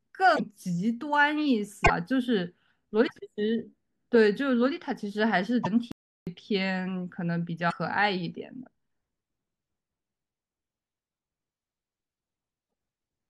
更极端一些吧。就是《洛其实对，就是《洛丽塔》其实还是整体偏可能比较可爱一点的。